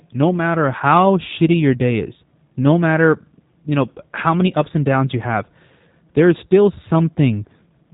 no matter how shitty your day is, no matter you know how many ups and downs you have, there is still something